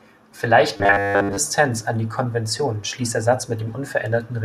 Vielleicht mehr als Reminiszenz an die Konvention schließt der Satz mit dem unveränderten